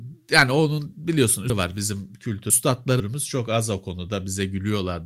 yani onun biliyorsun üstadları var bizim kültürümüz çok az o konuda bize gülüyorlardır